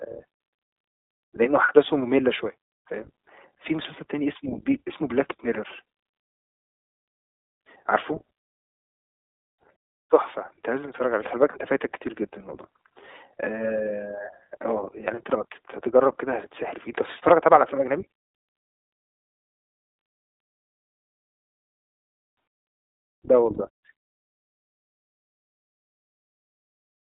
لأنه أحداثه مملة شوية، فاهم؟ في مسلسل تاني اسمه ب اسمه Black Mirror عارفه؟ تحفة، أنت لازم تتفرج عليه، خلي بالك أنت فايتك كتير جدًا والله. آآ، آه، يعني أنت لو ت تجرب كده هتتسحل فيه، أنت بتتفرج طبعًا على أفلام أجنبي؟ لا والله،